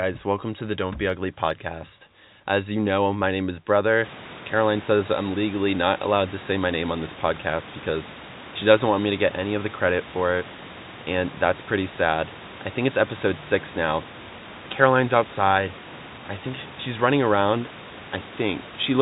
guys, welcome to the Don't Be Ugly podcast. As you know, my name is Brother. Caroline says I'm legally not allowed to say my name on this podcast because she doesn't want me to get any of the credit for it and that's pretty sad. I think it's episode six now. Caroline's outside. I think she's running around. I think she